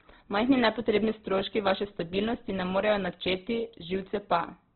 Majhni nepotrebni stroški vaše stabilnosti ne morejo načeti, živce pa.